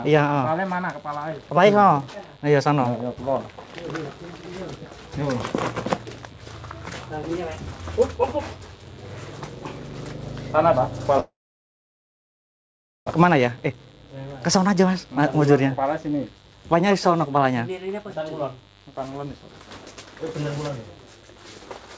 Iya, heeh. Kepala mana? Kepala ae. Kepala ae sono. Iya, sono. Iya, keluar. Yo. Tanginya, Mas. Up, up, up. Sana, Pak. Kepala kemana ya? Eh. Ke sana aja, Mas. Mujurnya. Kepala sini. Kepalanya sono kepalanya. Ini ini apa? Tangan ulon. di ulon